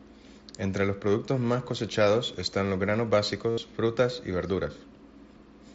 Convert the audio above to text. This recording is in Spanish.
Entre los productos más cosechados están los granos básicos, frutas y verduras.